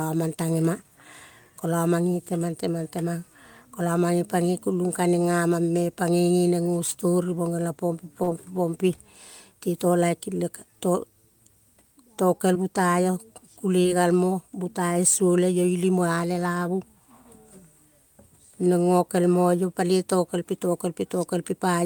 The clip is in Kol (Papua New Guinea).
mang tage ma, kolo mange temang, temang, temang, kolo mange pagoi kuluka neng gamang me pagoi geneng go stori mogela pompe, pompe, pompe, tokel bu ta iyo kule gal mo bu ta iyo sole iyo ilimo ah lelavu neng gokel mo yo, yo paloi tokel pe tokel pe, tokel pe pa